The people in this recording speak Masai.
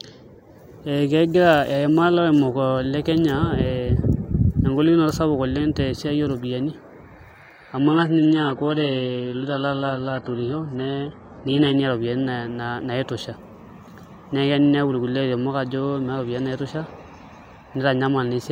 Ee ekegira eimaa ilairemok le Kenya engolikinot sapuk oleng' te esiai ooropiyiani amu eng'as ninye aaku ore iloito alo aturrisho neyieu naai niata iropiyiani naitosha, neya ninepu kulie airemok ajo meeta iropiyiani naitosha nitanyamal naa